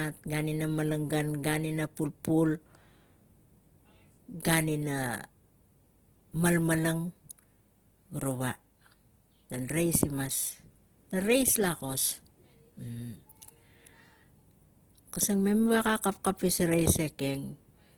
gan ina malmalang guruva ttang reis imas, tang reis lakos. Kisang namem gaveko kapkapis ta reis ekeng